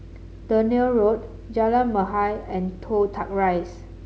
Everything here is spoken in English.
Dunearn Road Jalan Mahir and Toh Tuck Rise